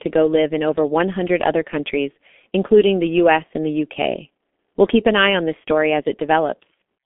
to go live in over 100 other countries, including the US and the UK. We'll keep an eye on this story as it develops.